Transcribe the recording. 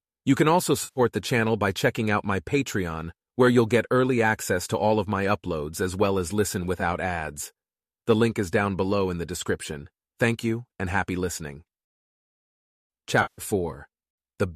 You can also support the channel by checking out my Patreon, where you'll get early access to all of my uploads as well as listen without ads. The link is down below in the description. Thank you and happy listening. Chapter 4 The